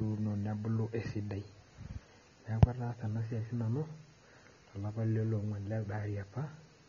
atuuni nebuku esidai neaku ataasa enasua sinanu tolapa leonguan lelde ari am